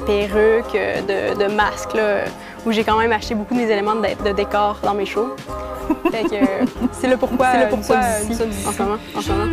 perruques, euh, de, masques, là, où j'ai quand même acheté beaucoup de mes éléments de, de décor dans mes shows. fait euh, c'est le pourquoi nous sommes ici en ce moment. Je